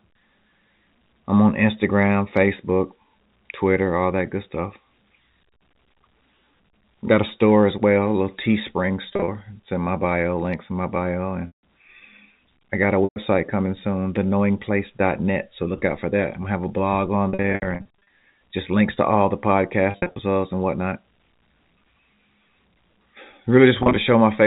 I'm on Instagram, Facebook, Twitter, all that good stuff. Got a store as well, a little Teespring store. It's in my bio, links in my bio, and I got a website coming soon, theknowingplace.net. So look out for that. I'm gonna have a blog on there and just links to all the podcast episodes and whatnot. Really just wanted to show my face